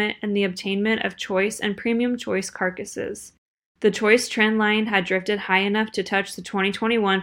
in the obtainment of choice and premium choice carcasses. The choice trend line had drifted high enough to touch the 2021